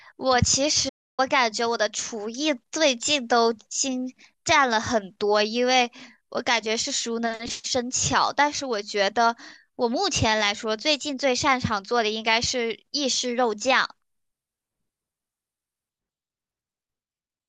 我其实我感觉我的厨艺最近都精湛了很多，因为我感觉是熟能生巧。但是我觉得我目前来说，最近最擅长做的应该是意式肉酱。